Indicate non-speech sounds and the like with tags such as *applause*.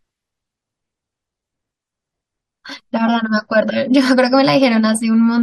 La verdad no me acuerdo, *laughs* yo creo que me la dijeron hace un